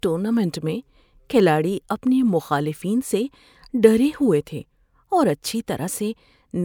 tournament میں کھلاڑی اپنے مخالفین سے ڈرے ہوئے تھے اور اچھی طرح سے